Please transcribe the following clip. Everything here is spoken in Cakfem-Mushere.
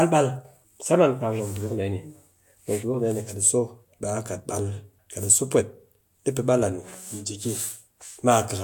ɓal ɓal musaman kaa gwan ku kuzuk dee ni. Gwom kuzuk dee ni kat a so ɓe a kat bal. Kat a so pwet ɗi pe ɓal an yi jiki ma kakar